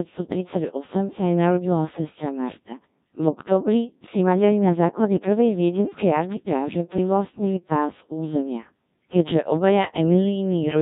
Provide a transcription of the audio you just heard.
1938 sa jej narodila sestra Marta. V októbri si Maďari na základe prvej viedenskej arbitráže privlastnili pás územia. Keďže obaja Emilíny